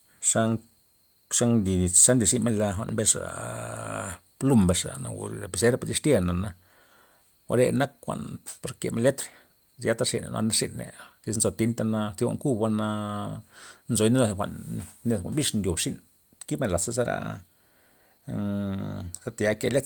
xa nly za nlirzinmen la jwa'n mbesxa plum mbesxa o lapicera per distil jwa'na, jwa'rea nak jwa'n par kemen letr jwa'na nlirzyn mey iz nzo tinta na thi jwa'n kuba'na nzoy ndenu jwa'n thi jwa'n bix ndyob xin kibmen lazasa zera tayal nke letr